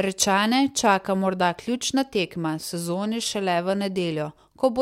Rečane čaka morda ključna tekma sezone šele v nedeljo, ko